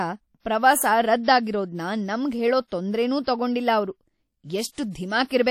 ಪ್ರವಾಸ ರದ್ದ್‌ ಆಗಿರೋದ್ನ ನಮ್ಗ್‌ ಹೇಳೋ ತೊಂದ್ರೆನೂ ತಗೊಂಡಿಲ್ಲ ಅವ್ರು, ಎಷ್ಟ್‌ ಧಿಮಾಕಿರ್ಬೇಕ್‌